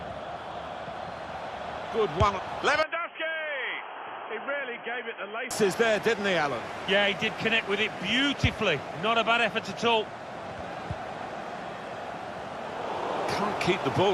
Good one. Lewandowski! He really gave it the laces there, didn't he, Alan? Yeah, he did connect with it beautifully. Not a bad effort at all. Can't keep the ball